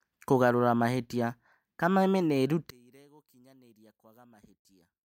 Kũgarũra mahĩtia: Kameme nĩĩrutĩire gũkinyanĩria kwaga mahĩtia.